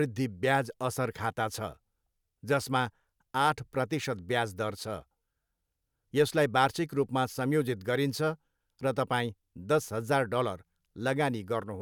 ब्याज असर खाता छ जसमा आठ प्रतिशत ब्याज दर छ, यसलाई वार्षिक रूपमा संयोजित गरिन्छ, र तपाईँ दस हजार डलर लगानी गर्नुहुन्छ।